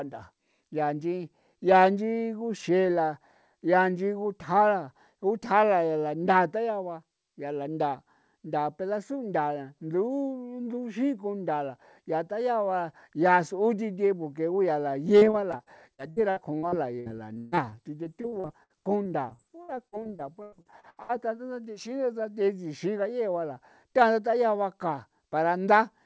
ba yaa nchin yaa nchi guxee la yaa nchin guthala guthan nthaandaa yaa tea ba nthaa nthaa pedazo nthaa nduu nduro tjin nthaa la yaa so ti tie ba jee guyala yeba ntha yaa thera kjuan la thi dethu ba ko nthaa pura kuntha pura kuntha a ka tho tsexiba ningayee ba la ndayaa ba ka para ntha